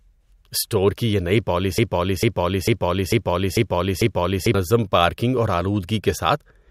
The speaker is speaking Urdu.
اسٹور کی یہ نئی پالیسی منظم پارکنگ اور آلودگی کے ساتھ